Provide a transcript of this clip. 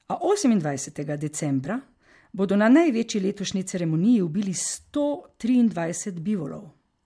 A osemindvajsetega decembra bodo na največji letošnji ceremoniji ubili sto triindvajset bivolov.